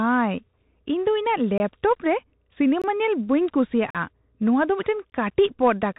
ᱦᱟᱭ, ᱤᱧ ᱫᱚ ᱤᱧᱟᱜ ᱞᱮᱯᱴᱚᱯ ᱨᱮ ᱥᱤᱱᱟᱹᱢᱟ ᱧᱮᱞ ᱵᱟᱹᱧ ᱠᱩᱥᱤᱭᱟᱜᱼᱟ ᱾ ᱱᱚᱣᱟ ᱫᱚ ᱢᱤᱫᱴᱟᱝ ᱠᱟᱹᱴᱤᱡ ᱯᱚᱨᱫᱟ